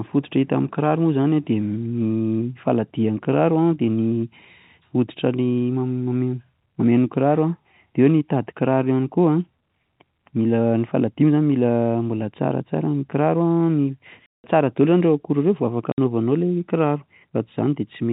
fototra hita eo amin'ny kiraro moa izany an dia ny faladian kiraro, ny hoditra mameno ny kiraro, dia eo ny tadikiraro izany koa an, mila ny faladia moa izany mila mbola tsaratsara, tsara daholo izany ireo akora ireo vao afaka hanaovanao ilay kiraro raha tsy izany dia tsy